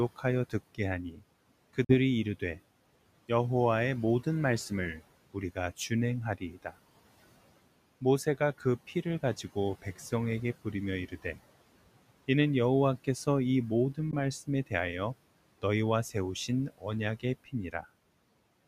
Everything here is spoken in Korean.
낭독하여 듣게 하니 그들이 이르되 여호와의 모든 말씀을 우리가 준행하리이다. 모세가 그 피를 가지고 백성에게 뿌리며 이르되 이는 여호와께서 이 모든 말씀에 대하여 너희와 세우신 언약의 피니라.